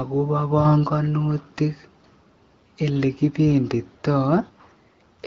kobo bongonutik elekibendito